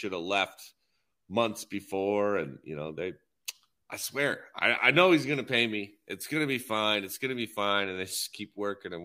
have left months before, and you know they. I swear, I, I know he's gonna pay me. It's gonna be fine. It's gonna be fine, and they just keep working and